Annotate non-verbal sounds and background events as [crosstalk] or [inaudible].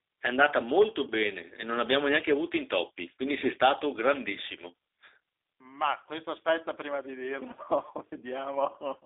è andata molto bene e non abbiamo neanche avuto intoppi, quindi sei stato grandissimo. Ma questo aspetta prima di dirlo, [laughs] vediamo